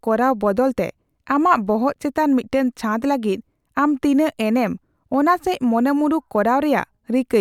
ᱠᱚᱨᱟᱣ ᱵᱚᱫᱚᱞᱛᱮ, ᱟᱢᱟᱜ ᱵᱚᱦᱚᱜ ᱪᱮᱛᱟᱱ ᱢᱤᱫᱴᱟᱝ ᱪᱷᱟᱫ ᱞᱟᱹᱜᱤᱫ ᱟᱢ ᱛᱤᱱᱟᱹᱜ ᱮᱱᱮᱢ ᱚᱱᱟ ᱥᱮᱪ ᱢᱚᱱᱮᱢᱩᱨᱩᱠ ᱠᱚᱨᱟᱣ ᱨᱮᱟᱜ ᱨᱤᱠᱟᱹᱭ